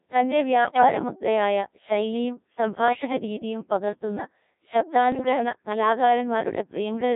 തന്‍റെ വ്യാപാരമുദ്രയായ ശൈലിയും സംഭാഷണരീതിയും പകർത്തുന്ന ശബ്ദാനുകരണ കലാകാരന്മാരുടെ പ്രിയങ്കരനായി